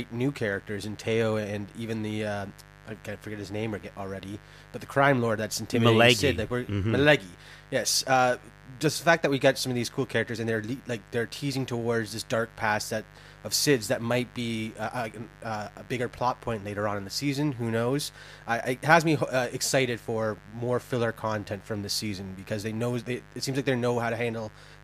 new characters in Teo and even the uh, I gotta forget his name already, but the crime lord that's intimidating Cid, like we're mm-hmm. Malegi. Yes, uh, just the fact that we got some of these cool characters and they're like they're teasing towards this dark past that of Cid's that might be uh, uh, uh, a, bigger plot point later on in the season. Who knows? I, it has me excited for more filler content from the season because they know they, it seems like they know how to handle